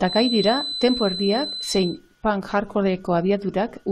Eta gai dira tempo erdiak zein punk-hardcoreko abiadurak